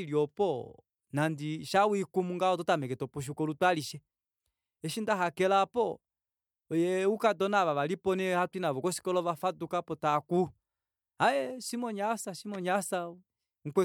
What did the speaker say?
ili oopo shaa wiikumu ototameke topushuka olutu aalishe eshi ndahakela aapo yee oukadona ava valipo ovafadukapo taaku aaye simono afya simono afya mukwetu